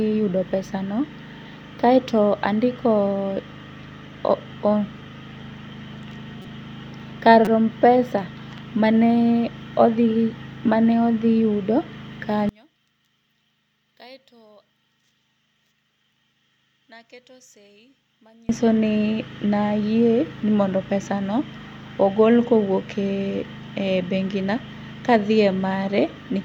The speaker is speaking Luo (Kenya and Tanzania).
yudo pesano kae to andiko karom pesa mane odhi yudo kanyo, kaeto naketo sei manyisoni nayie ni mondo pesano ogol kowuoke bengina kadhie mare